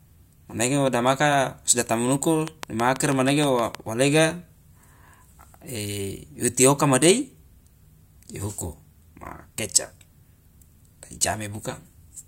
manege wo damaka wosdatamunuku dema akere manege wa lega iuti oka madei aje huku ma kecap ijame bukang